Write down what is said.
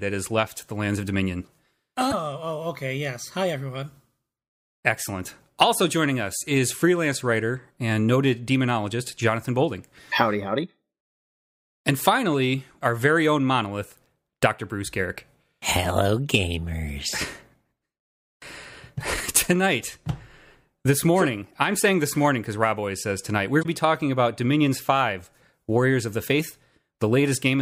that has left the lands of Dominion. Oh, oh, okay, yes. Hi, everyone. Excellent. Also joining us is freelance writer and noted demonologist Jonathan Bolding. Howdy, howdy. And finally, our very own monolith, Dr. Bruce Geryk. Hello, gamers. tonight, this morning, I'm saying this morning because Rob always says tonight, we're be talking about Dominions 5 Warriors of the Faith, the latest game in